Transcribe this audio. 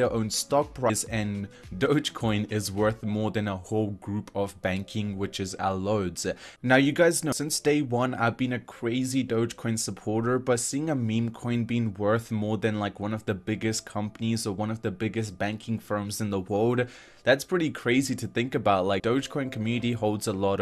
their own stock price and Dogecoin is worth more than a whole group of banking which is Lloyds. Now you guys know since day one I've been a crazy Dogecoin supporter but seeing a meme coin being worth more than like one of the biggest companies or one of the biggest banking firms in the world that's pretty pretty crazy to think about like Dogecoin community holds a lot